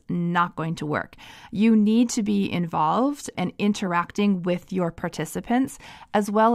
not going to work. You need to be involved and interacting with your participants, as well